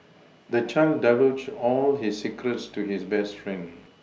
the child divulged all his secrets to his best friend